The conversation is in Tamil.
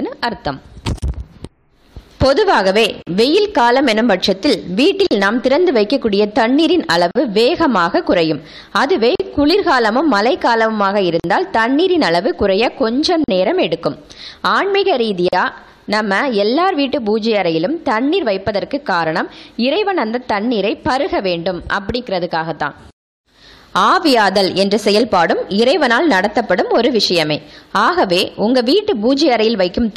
அர்த்தம் பொதுவாகவே வெயில் காலம் எனும் பட்சத்தில் வீட்டில் நாம் திறந்து வைக்கக்கூடிய தண்ணீரின் அளவு வேகமாக குறையும் அதுவே குளிர்காலமும் மழைக்காலமுமாக இருந்தால் தண்ணீரின் அளவு குறைய கொஞ்சம் நேரம் எடுக்கும் ஆன்மீக ரீதியாக நம்ம எல்லார் வீட்டு பூஜை அறையிலும் தண்ணீர் வைப்பதற்கு காரணம் இறைவன் அந்த தண்ணீரை பருக வேண்டும் அப்படிங்கிறதுக்காகத்தான் ஆவியாதல் என்ற செயல்பாடும் இறைவனால் நடத்தப்படும் ஒரு விஷயமே ஆகவே உங்க வீட்டு பூஜை அறையில் வைக்கும்